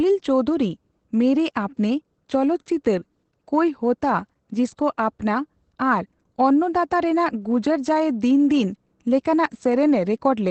ᱪᱳᱚᱣᱫᱷᱩᱨᱤ ' ᱢᱮᱨᱮ ᱟᱯᱱᱮ ' ᱪᱚᱞᱚᱛ ᱪᱤᱴᱟᱹᱨ ᱠᱳᱚᱭ ᱦᱳᱛᱟ ᱡᱤᱥᱠᱳ ᱟᱯᱱᱟ ᱟᱨ ' ᱚᱱᱱᱚᱫᱟᱛᱟ ' ᱨᱮᱱᱟᱜ ᱜᱩᱡᱚᱨ ᱡᱟᱭᱮ ᱫᱤᱱ ᱫᱤᱱ ᱼ ᱞᱮᱠᱟᱱᱟᱜ ᱥᱮᱨᱮᱧ ᱮ ᱨᱮᱠᱚᱨᱰ